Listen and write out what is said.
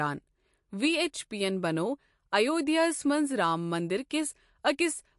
V H P ین بَنوو آیودِھیایہِ ہس منٛز رام منٛدرٕ کِس أکِس